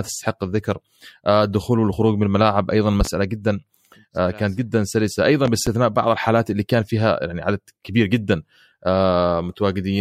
تستحق الذكر آه الدخول والخروج من الملاعب ايضا مساله جدا آه كانت جدا سلسه ايضا باستثناء بعض الحالات اللي كان فيها يعني عدد كبير جدا آه متواجدين